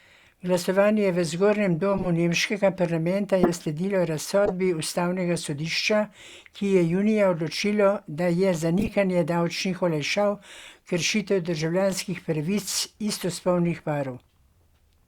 Glasovanje v zgornjem domu nemškega parlamenta je sledilo razsodbi ustavnega sodišča, ki je junija odločilo, da je zanikanje davčnih olajšav kršitev državljanskih pravic istospolnih parov.